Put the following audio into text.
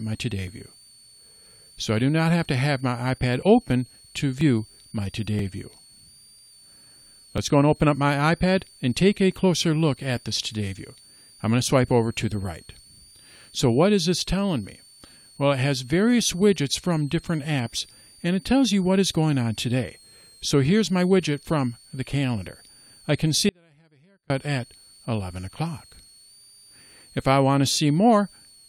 my Today View. So I do not have to have my iPad open to view my Today View. Let's go and open up my iPad and take a closer look at this Today View. I'm going to swipe over to the right. So what is this telling me? Well, it has various widgets from different apps, and it tells you what is going on today. So here's my widget from the calendar. I can see haircut at 11 o'clock. If I want to see more,